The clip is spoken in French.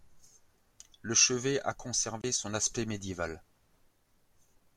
Le chevet a conservé son aspect médiéval.